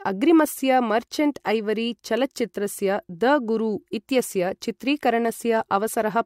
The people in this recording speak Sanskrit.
अग्रिमस्य मर्चण्ट् ऐवरी चलच्चित्रस्य द गुरु इत्यस्य चित्रीकरणस्य अवसरः